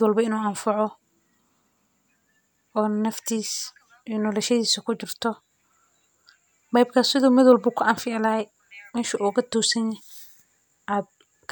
walbo inuu aan faaco oo naftiis inoo noloyshiisu ku jirto pipe ka siduu mid walba ku canfi llahay in meeshu ogatuusin ad